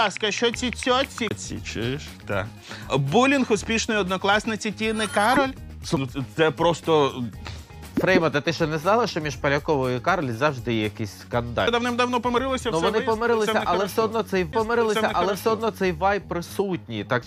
ласка, що ці цьоці Цьоці, чуєш? Так. Булінг успішної однокласниці Тіни Кароль. Слухайте, ну це просто Фрейма, та ти ще не знала, що між Поляковою і Карлі завжди є якийсь скандаль? давним-давно помирилися. Ну все вони вияс- все помирилися, але все одно цей вайб присутній, так